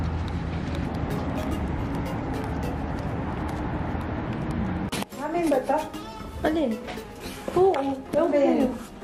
yung bata? Alin? Oo. Yung kayo. Ano?